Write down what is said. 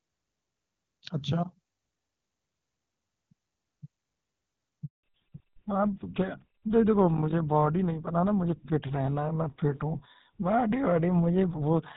अच्छा आप क्या नहीं देखो मुझे बॉडी नहीं पता ना मुझे फिट रहना है मैं फिट हूँ बॉडी बॉडी मुझे वो